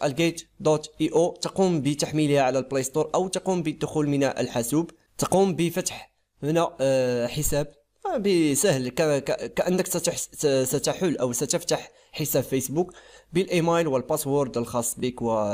الجيت دوت اي او تقوم بتحميلها على البلاي ستور أو تقوم بالدخول من الحاسوب تقوم بفتح هنا آه، حساب آه، بسهل كانك ستحل او ستفتح حساب فيسبوك بالايميل والباسورد الخاص بك